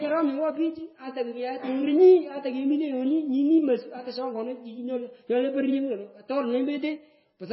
koromnyo ngo pich uu atakokuyai torunyi atakemi tenyi woni nyini mo atashongoonoi xhii nyole pororyengu lo no kotor lone mpo yete kwa